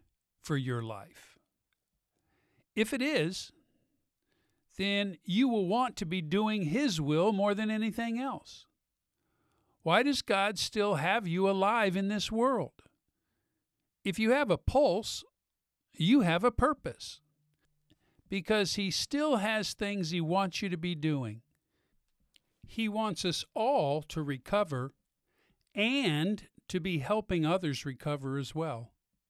for your life? If it is, then you will want to be doing His will more than anything else. Why does God still have you alive in this world? If you have a pulse, you have a purpose because He still has things He wants you to be doing. He wants us all to recover and to be helping others recover as well.